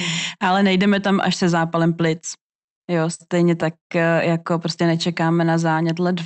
mm. ale nejdeme tam až se zápalem plic Jo, stejně tak eh, jako prostě nečekáme na zánět